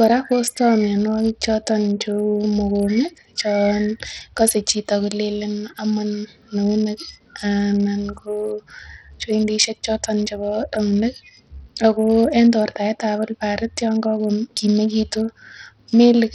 kora kostoo mionwogik choton cheu mokongi chon kose chito kolenen omon eunek ih anan ko jointisiek choton chebo eunek ako en tortaet ab olbarit yon kakokimekitun melik